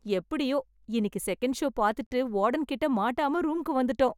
எப்படியோ, இன்னிக்கி second show பாத்துட்டு வார்டன் கிட்ட மாட்டாம ரூம்க்கு வந்துட்டோம்.